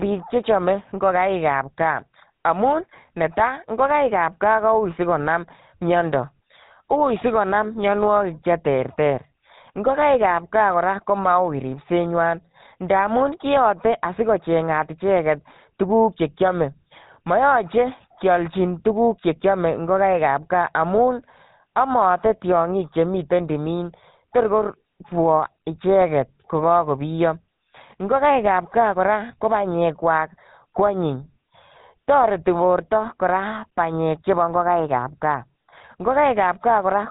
biik chechome ngokaikab gaa, amun netaa ngokaikab gaa koui sikonam miondo, uii sikonam mionwokik cheterter, ngokaikab gaa kora komaui ribsenywan amun kiyote asikochengat icheket tukuk chekiome, moyoche kiolchi tukuk chkiome ngokaikab gaa amun omote tiongik chemiten timin tor korwo icheket ko kokobiyo, ngokaikab gaa kora ko banyekwak ko anyiny, toreti borto kora banyek chebo ngokaikab kaa, ngokaikab kaa kora